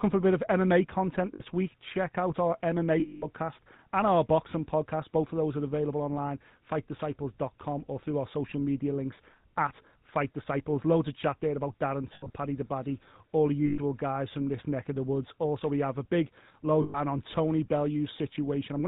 for a bit of MMA content this week, check out our MMA podcast and our boxing podcast. Both of those are available online, fightdisciples.com or through our social media links at Fight Disciples. Loads of chat there about Darren Till, Paddy the Baddy, all the usual guys from this neck of the woods. Also, we have a big lowdown on Tony Bellew's situation. I'm going